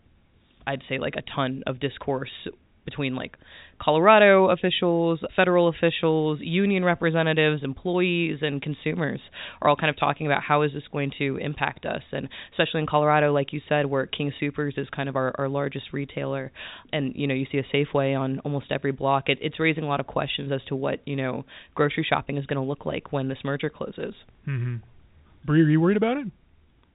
I'd say like a ton of discourse between like Colorado officials, federal officials, union representatives, employees, and consumers are all kind of talking about how is this going to impact us. And especially in Colorado, like you said, where King Supers is kind of our, our largest retailer, and you know, you see a Safeway on almost every block, it, it's raising a lot of questions as to what, you know, grocery shopping is going to look like when this merger closes. Mm-hmm. Bree, are you worried about it?